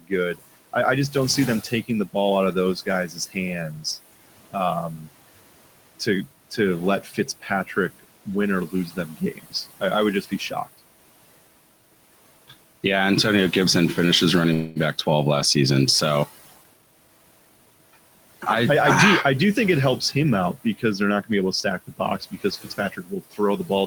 good. I, I, just don't see them taking the ball out of those guys' hands um, to to let Fitzpatrick win or lose them games. I, I would just be shocked. Yeah, Antonio Gibson finishes running back 12 last season, so I, I, I, do I do think it helps him out because they're not going to be able to stack the box because Fitzpatrick will throw the ball